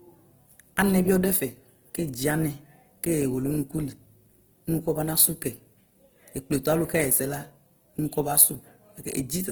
anɛbi ɔdʋ ɛfɛ kɛ edzi anɛ kewele ʋnʋkʋli ʋnʋkʋ ɔbanasʋ kɛ ekpletʋ alʋ kɛɣɛsɛ la ʋnʋkʋ